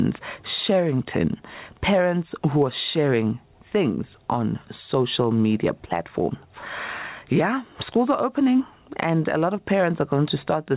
sharenting, parents who are sharing things on social media platforms. Yeah, schools are opening. And a lot of parents are going to start this